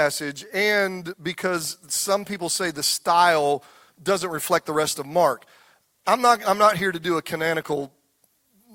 passage, and because some people say the style doesn't reflect the rest of Mark. I'm not, I'm not here to do a canonical